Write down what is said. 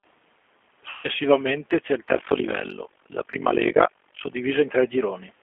Successivamente c'è il terzo livello, la Prima Lega, suddivisa in tre gironi.